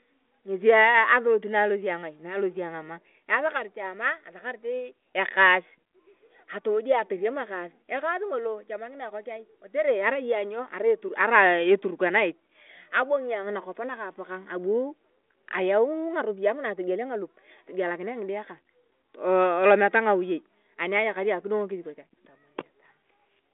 Ngesi alosia anyongo ama asakarit ayong ama v asakarit ekoes ayong asakarit ekaas. Ekaas ngolo chomakina ekhoki aii kotere arai ayong nyoo arai eturukanita abingi ayong nakopo na kaapakeny abuu ayau ngarupiyei nguna atogiet ngalup atogielakini ngide kang tolometa ngauvyei. Ani achami ayong kidogo kechi ikote aii